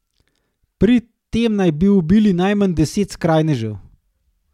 Pri tem naj bi ubili najmanj deset skrajnežev.